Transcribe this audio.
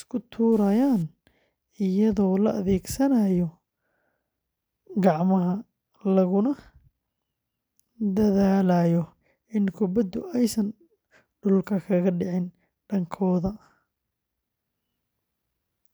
isku tuurayaan iyadoo la adeegsanayo gacmaha, laguna dadaalayo in kubbadu aysan dhulka kaga dhicin dhankooda;